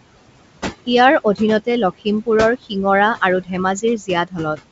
ইয়াৰ অধীনতে লখিমপুৰৰ শিঙৰা আৰু ধেমাজিৰ জীয়াঢলত